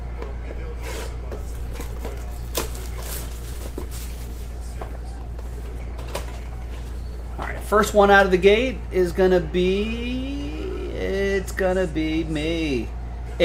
All first one out of the gate is gonna be it's gonna be me